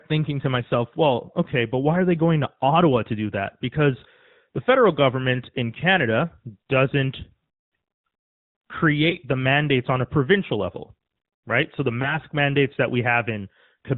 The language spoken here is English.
thinking to myself, well, okay, but why are they going to Ottawa to do that? Because the federal government in Canada doesn't create the mandates on a provincial level, right? So the mask mandates that we have in